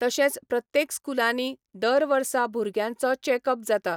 तशेंच प्रत्येक स्कुलांनी दर वर्सा भुरग्यांचो चेकअप जाता.